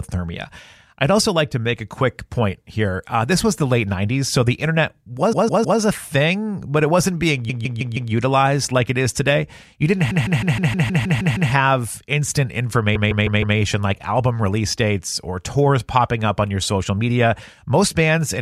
Hypothermia. I'd also like to make a quick point here. Uh, this was the late 90s, so the internet was a thing, but it wasn't being utilized like it is today. You didn't have instant information like album release dates or tours popping up on your social media. Most bands and